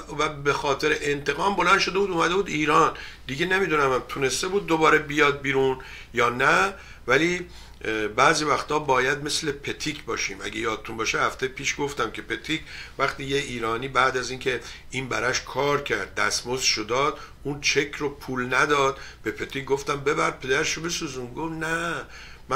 و به خاطر انتقام بلند شده بود اومده بود ایران دیگه نمیدونم تونسته بود دوباره بیاد بیرون یا نه ولی بعضی وقتا باید مثل پتیک باشیم اگه یادتون باشه هفته پیش گفتم که پتیک وقتی یه ایرانی بعد از اینکه این براش کار کرد دستمزد شداد اون چک رو پول نداد به پتیک گفتم ببر پدرش رو بسوزون گفت نه